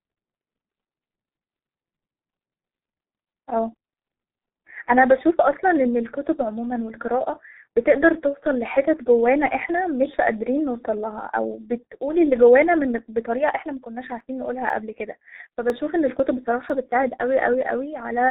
اه انا بشوف اصلا ان الكتب عموما والقراءة بتقدر توصل لحتت جوانا احنا مش قادرين نوصل لها او بتقول اللي جوانا من بطريقة احنا ما كناش عارفين نقولها قبل كده فبشوف ان الكتب بصراحة بتساعد قوي قوي قوي على